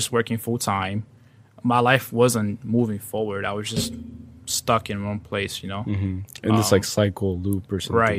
just working full time. My life wasn't moving forward. I was just stuck in one place, you know, mm-hmm. in um, this like um, cycle loop or something. Right,